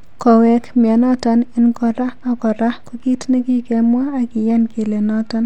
Kowek mionoton en kora ak kora ko kit ne kigemwa ag kiyan kele noton.